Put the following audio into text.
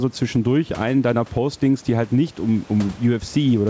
so zwischendurch einen deiner Postings, die halt nicht um, um UFC oder